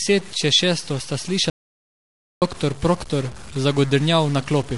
deset čez šesto sta slišala, doktor Proktor zagodrnjal na klopi.